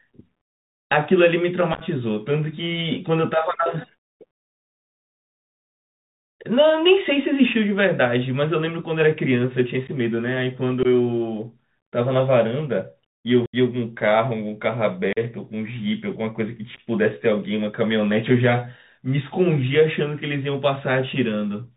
Aquilo ali me traumatizou. Tanto que quando eu tava Não, nem sei se existiu de verdade, mas eu lembro quando era criança eu tinha esse medo, né? Aí quando eu tava na varanda e eu vi algum carro, algum carro aberto, algum jipe, alguma coisa que tipo, pudesse ter alguém, uma caminhonete, eu já me escondia achando que eles iam passar atirando.